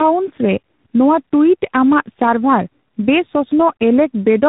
ᱯᱷᱚᱦᱟᱣᱥ ᱨᱮ ᱱᱚᱣᱟ ᱴᱩᱭᱤᱴ ᱟᱢᱟᱜ ᱥᱟᱨᱵᱷᱟᱨ ᱵᱮᱼᱥᱚᱥᱱᱚᱜ ᱮᱞᱮᱠ ᱵᱮᱰᱯᱷᱚ